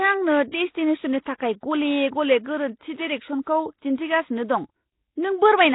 आंनो डेस्टिनेशननि थाखाय गले गले गोरोन्थि डिरेक्सनखौ दिन्थिगासिनो दं। नों बोरबाय